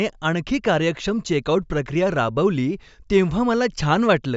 आणखी कार्यक्षम चेकआउट प्रक्रिया राबवली तेव्हा मला छान वाटलं